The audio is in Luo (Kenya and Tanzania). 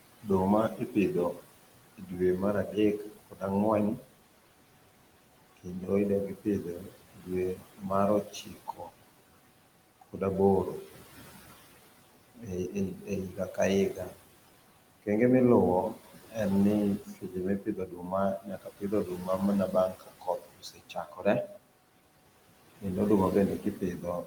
Oduma ipidho e dwe mar adek kod angwen kendo idog ipidho e dwee mar ochiko kod aboro e higa ka higa. Okenge miluwo en ni seche mipidho oduma nyaka pidh oduma mana bang ka koth osechakore kendo oduma bende kipidho to